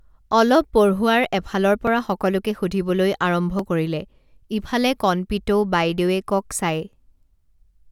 অলপ পঢ়োৱাৰ এফালৰ পৰা সকলোকে সুধিবলৈ আৰম্ভ কৰিলে ইফালে কণপিতৌ বাইদেৱেকক চাই